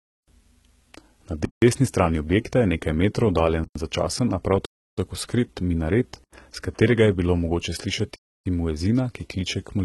Na desni strani objekta je nekaj metrov oddaljen začasen, a prav tako skrit minaret, s katerega je bilo mogoče slišati muezina, ki kliče k